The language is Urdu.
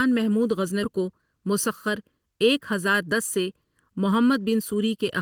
محمود غزنوی کو مسخر ایک ہزار دس سے محمد بن سوری کے